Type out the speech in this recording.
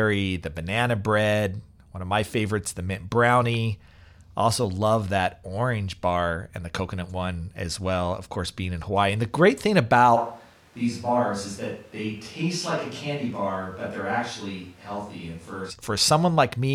the banana bread. One of my favorites, the mint brownie. Also, love that orange bar and the coconut one as well, of course, being in Hawaii. And the great thing about these bars is that they taste like a candy bar, but they're actually healthy. And for for someone like me,